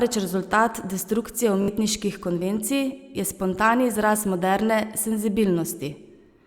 rezultat destrukcije umetniških konvencij, je spontani izraz moderne senzibilnosti.